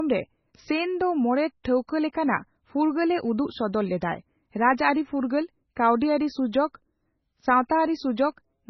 ᱨᱮ, ᱥᱮᱱ ᱫᱚ ᱢᱚᱬᱮ ᱴᱷᱟᱹᱣᱠᱟᱹ ᱞᱮᱠᱟᱱᱟᱜ ᱯᱷᱩᱨᱜᱟᱹᱞᱮ ᱩᱫᱩᱜ ᱥᱚᱫᱚᱨ ᱞᱮᱫᱟᱭᱺ ᱨᱟᱡᱽᱟᱹᱨᱤ ᱯᱷᱩᱨᱜᱟᱹᱞ, ᱠᱟᱹᱣᱰᱤᱟᱹᱨᱤ ᱥᱩᱡᱚᱠ, ᱥᱟᱣᱛᱟ ᱟᱹᱨᱤ ᱥᱩᱡᱚᱠ,